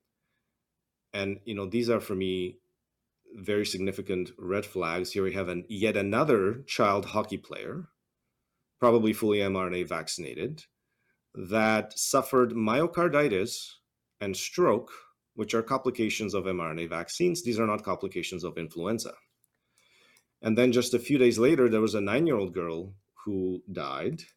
And, you know, these are for me very significant red flags. Here we have an, yet another child hockey player, probably fully mRNA vaccinated, that suffered myocarditis and stroke which are complications of mRNA vaccines. These are not complications of influenza. And then just a few days later, there was a nine year old girl who died